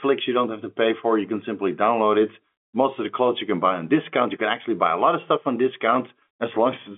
Netflix, you don't have to pay for, you can simply download it. Most of the clothes you can buy on discount. You can actually buy a lot of stuff on discount as long as